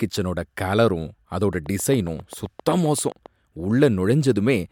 கிச்சனோட கலரும் அதோட டிசைனும் சுத்த மோசம், உள்ளே நுழைஞ்சதுமே